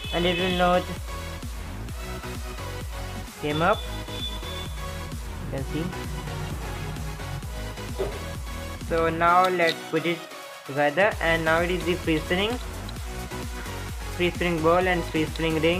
and it will not came up you can see so now let's put it weather and now it is the free spinning free spinning ball and free spinning ring